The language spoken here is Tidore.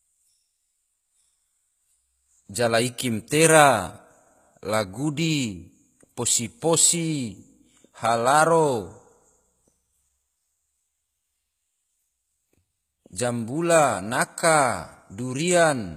jalaiki ma tera, lagudi, posi-posi, halaro, jambula, naka, durian